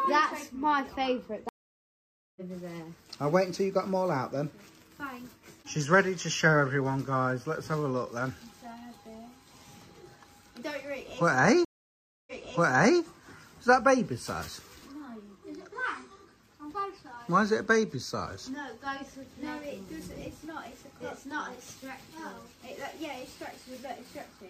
That's my favourite, over there. I'll wait until you got them all out then. Fine. She's ready to show everyone, guys. Let's have a look then. Don't What, eh? Is that baby size? size. Why is it a baby size? No, it No, it doesn't. It's not. It's a It's not. It's stretchy. Oh. It, yeah, it's stretchy. Look, it's stretchy.